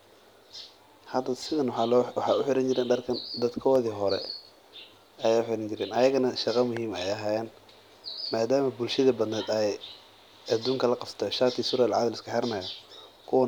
dadkoodi hore ayaa soo xiran jireen, madama bulshada shati iyo surwaal laxiran haayo kuwan